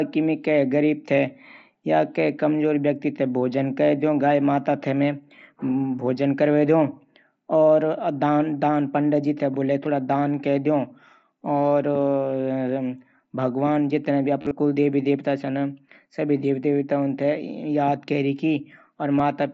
की जू भी लडकी हो मी हूं हम एक दूशरा सम्मान कांरा हम दोनो एक दूशरा दगड कम हो ज्यादा वेमा ही खुश रां। वा भी जनी मी भी जनी छों। एक दूशरा दुख सुख थे अपडू दुख सुख समझा अगर किं चीजै कमी बिस्ती त वां भि खुस रां। अगर कभी लडै झगडा भी ह्वा त